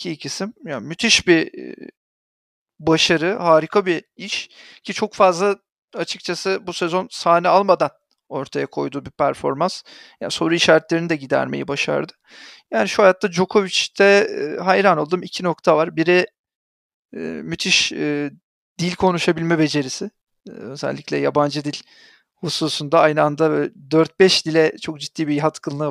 iki isim. Yani müthiş bir e, başarı, harika bir iş ki çok fazla açıkçası bu sezon sahne almadan ortaya koyduğu bir performans yani soru işaretlerini de gidermeyi başardı. Yani şu hayatta Djokovic'te hayran olduğum iki nokta var. Biri müthiş dil konuşabilme becerisi. Özellikle yabancı dil hususunda aynı anda 4-5 dile çok ciddi bir yatkınlığı